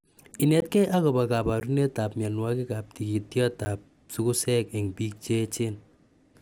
Inetkei akopa kaparunetap mianwokikap tigityotap sugusek eng piik che echen